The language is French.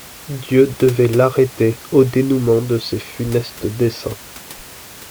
Dieu devait l’arrêter au dénouement de ses funestes desseins.